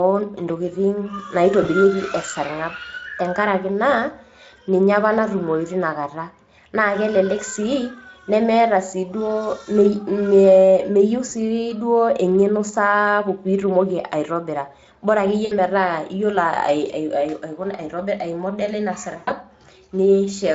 ontokitin naaitobirieki esargam, tenkaraki naa ninye apa natumoyu teina kata. naa kelelek sii nemeeta siiduo, meyeiu siiduo engeno saapuk pee itumoki aitobira. bora akeyie metaa iyiolo aitobira ai model ina sargam nishetu